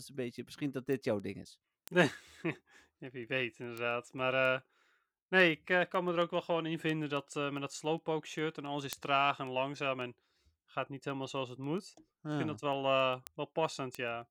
is een beetje, misschien dat dit jouw ding is. Nee, wie weet inderdaad. Maar Nee, ik eh, kan me er ook wel gewoon in vinden dat eh, met dat slowpoke shirt en alles is traag en langzaam en gaat niet helemaal zoals het moet. Ik vind ah. dat wel, eh, wel passend, ja.